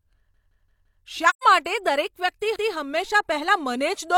શા માટે દરેક વ્યક્તિ હંમેશા પહેલાં મને જ